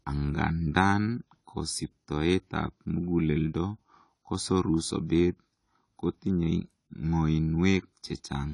angandan kosibtoet ab muguleldo kosoru sobet, kotinyei ngoinwek chechang